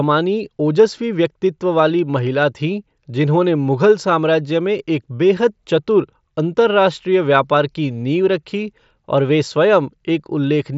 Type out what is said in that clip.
ज़मानी ओजस्वी व्यक्तित्व वाली महिला थीं जिन्होंने मुगल साम्राज्य में एक बेहद चतुर अंतर्राष्ट्रीय व्यापार की नींव रखी और वह स्वयं एक उल्लेखनीय